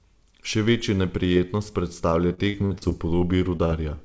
Še večjo neprijetnost predstavlja tekmec v podobi Rudarja.